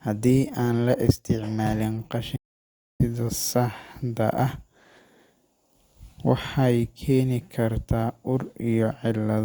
Haddii aan la isticmaalin qashinka sidha saxda ah, waxay keeni kartaa ur iyo cillado